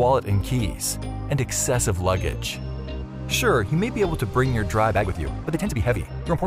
wallet and keys, and excessive luggage. Sure, you may be able to bring your dry bag with you, but they tend to be heavy. Your important